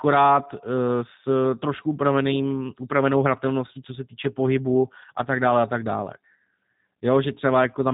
akorát eh, s trošku upraveným, upravenou hratelností, co se týče pohybu a tak dále a tak dále. Jo, že třeba jako tam